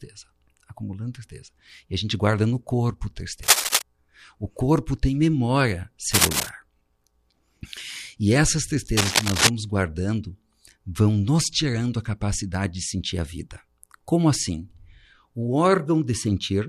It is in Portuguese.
acumulando tristeza. E a gente guarda no corpo tristeza. O corpo tem memória celular. E essas tristezas que nós vamos guardando vão nos tirando a capacidade de sentir a vida. Como assim? O órgão de sentir,